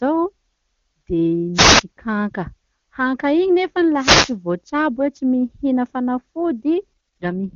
zao: de misy kanka, hanka igny nefa laha tsy voatsabo hoe tsy mihina fanafody ndra